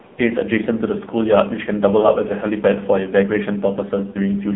IT is adjacent to the schoolyard which can double up as A helipad for evacuation purposes during future